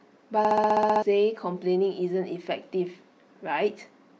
but say complaining isn't effective right